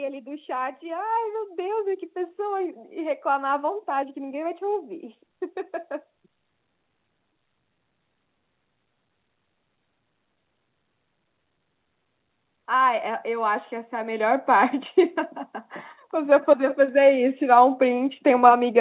ali do chat e, ai, meu Deus, e que pessoa, e reclamar à vontade, que ninguém vai te ouvir. Ah, é- eu acho que essa é a melhor parte. Você poder fazer isso, tirar um print. Tem uma amiga minha